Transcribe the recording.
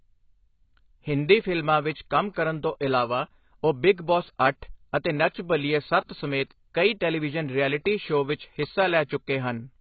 ਹਿੰਦੀ ਫ਼ਿਲਮਾਂ ਵਿੱਚ ਕੰਮ ਕਰਨ ਤੋਂ ਇਲਾਵਾ, ਉਹ ਬਿੱਗ ਬੌਸ ਅੱਠ ਅਤੇ ਨੱਚ ਬਲੀਏ ਸੱਤ ਸਮੇਤ ਕਈ ਟੈਲੀਵਿਜ਼ਨ ਰਿਐਲਿਟੀ ਸ਼ੋਅ ਵਿੱਚ ਹਿੱਸਾ ਲੈ ਚੁੱਕੇ ਹਨ।